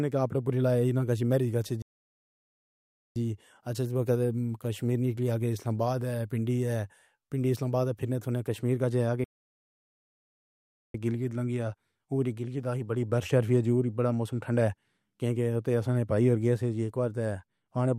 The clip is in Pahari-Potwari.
اپنے آپ کوں پوری طرحاں نال شادی دا جی اچھے وقت۔ کشمیر دے اگے اسلام آباد ہے، پنڈی ہے، پنڈی اسلام آباد پھرنے۔ سونیا کشمیر دے اگے گلگت سے گلگت وڈی برفیلی ہے۔ وڈا موسم ٹھنڈا ہے۔ گلگت جی اک واری وڈا